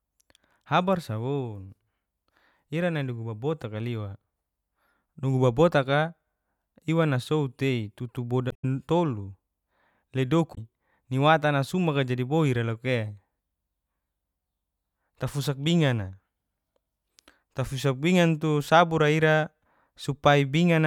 Habar sa woun ira ni nugu babotaka liwa. Nugu babotaka iwa nasou tei tutu bodan dodan tolu le doku'ni niwatan'a sumak jadi boira loka e. Tafusak bingana, tafusak bingan tu sabura ira supai bingana